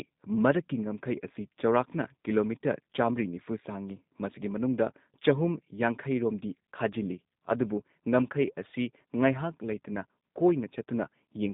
ꯃꯔꯛꯀꯤ ꯉꯝꯈꯩ ꯑꯁꯤ ꯆꯧꯔꯥꯛꯅ ꯀꯤꯂꯣꯃꯤꯇꯔ ꯆꯥꯝꯃ꯭ꯔꯤ ꯅꯤꯐꯨ ꯁꯥꯡꯏ꯫ ꯃꯁꯤꯒꯤ ꯃꯅꯨꯡꯗ ꯆꯍꯨꯝ ꯌꯥꯡꯈꯩꯔꯣꯝꯗꯤ ꯈꯥꯖꯤꯜꯂꯤ ꯑꯗꯨꯕꯨ ꯉꯝꯈꯩ ꯑꯁꯤ ꯉꯥꯏꯍꯥꯛ ꯂꯩꯇꯅ ꯀꯣꯏꯅ ꯆꯠꯇꯨꯅ